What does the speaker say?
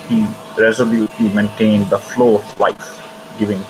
he resolutely maintained the flow of life-giving